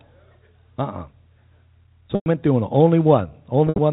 Uh uh-uh. uh So doing only one, only one